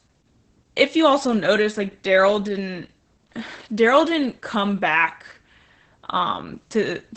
if you also notice, like Daryl didn't, Daryl didn't come back um, to